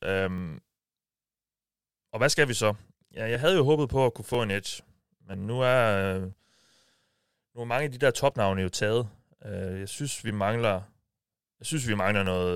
Øhm, og hvad skal vi så? Ja, jeg havde jo håbet på at kunne få en edge, men nu er, øh, nu er mange af de der topnavne jo taget. Øh, jeg synes, vi mangler jeg synes, vi mangler noget